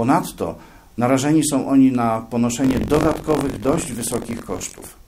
Ponadto narażeni są oni na ponoszenie dodatkowych, dość wysokich kosztów.